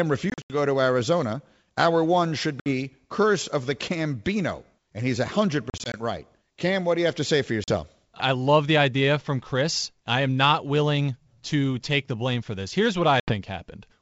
refused to go to Arizona, our one should be Curse of the Cambino. And he's 100% right. Cam, what do you have to say for yourself? I love the idea from Chris. I am not willing to take the blame for this. Here's what I think happened.